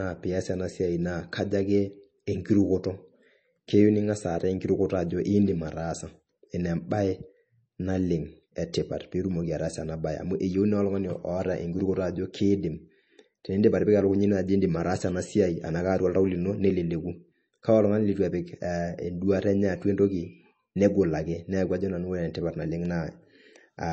na pias ena siai naa kajo ake enkirukoto ajo iindim ataaasa ina embae naleng' etipat piitumoki ataasa ena bae amuu eyeuni oltung'ani oota enkirukoto ajo kiiidim teniindip atipika elukunya ino ajo iindim ataasa ena siai ena atua oltau lino neleleku kake ore oltung'ani litu epik enduata eney atua entoki negol ake, neeku ajo nanu ore entipat naleng' naa